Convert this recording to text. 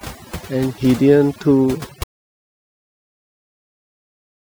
and he didn't too